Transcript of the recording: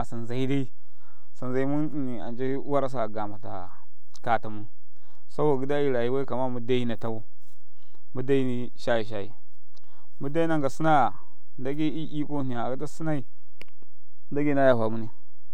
sa nzaidai sanzai mun ancai warasa mutta kata mun saboka gidai rayuwai kama mun saboka gidai rayuwai kama mu luk natau. Mu luke shaye-shaye mu lukuwanka sina ya ndagai iko hni ya akata sinai ndagai na yafa mune